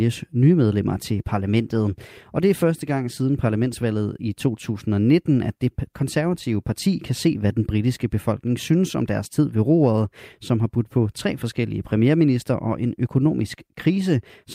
vælges nye medlemmer til parlamentet. Og det er første gang siden parlamentsvalget i 2019, at det konservative parti kan se, hvad den britiske befolkning synes om deres tid ved roret, som har budt på tre forskellige premierminister og en økonomisk krise, som